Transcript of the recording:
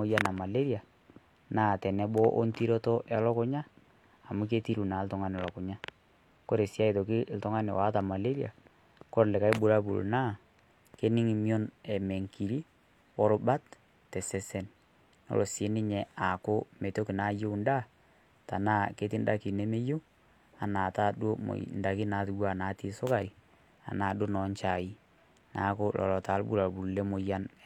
lemoyian e malaria naa tenebo wentiroro elukunya amu ketiru naa oltung'ani elukunya kore sii aitoki oltung'ani oota malaria kore likae bulalabol naa kening emiyion eme inkirik orubuta tesesen nelo naa siininye aaku meyieu endaa aaketii indaiki nemeyieu enaataaduo ndaiki naati sukari naajii noo njai neeku lelo taaduo irbulabol lemoyian